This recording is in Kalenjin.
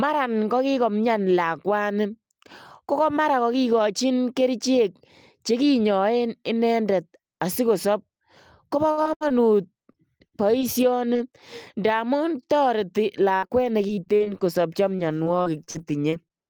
Mara kokikomian lakwani, ko marakagikochin kerichek che kinyoen inendet asikosop. Kobo kamanut boisioni ndamun toreti lakwet ne giten kosopcho mianwogik chetinye.